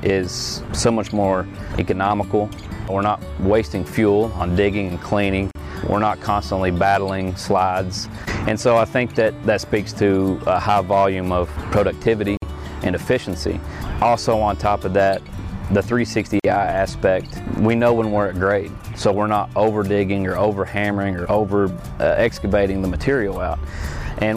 is so much more economical. We're not wasting fuel on digging and cleaning. We're not constantly battling slides. And so I think that that speaks to a high volume of productivity and efficiency. Also on top of that, the 360 i aspect, we know when we're at grade. So we're not over digging or over hammering or over uh, excavating the material out. And